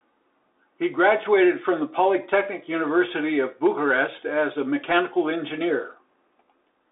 He graduated from the Polytechnic University of Bucharest as a mechanical engineer.